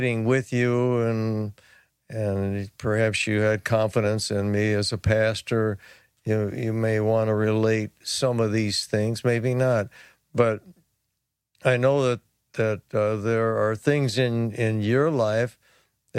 with you and and perhaps you had confidence in me as a pastor, you you may want to relate some of these things, maybe not, but I know that that uh, there are things in in your life